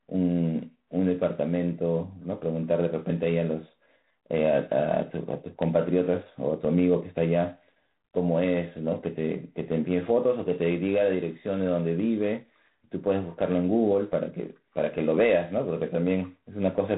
un, un departamento, ¿no? Preguntar de repente ahí a los eh, a, a tu- a tus compatriotas o a tu amigo que está allá, cómo es, ¿no? Que te, que te envíe fotos o que te diga la dirección de donde vive. Tú puedes buscarlo en Google para que, para que lo veas, ¿no? Porque también es una cosa